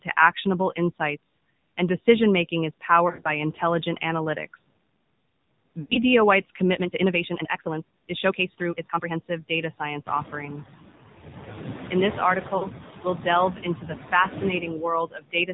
into actionable insights and decision making is powered by intelligent analytics. VDOIT's commitment to innovation and excellence is showcased through its comprehensive data science offerings. In this article, we'll delve into the fascinating world of data